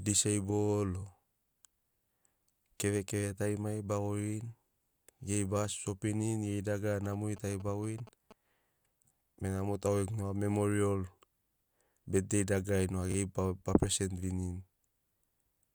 diseibol o kevekeve tarimari ba goririni geri ba shopini geri dagara namori tari ba voini bena mot u au gegu noga memorial betdei dagarari noga geri ba present vinirini.